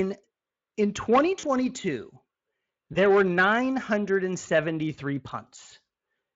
In in 2022, there were 973 punts.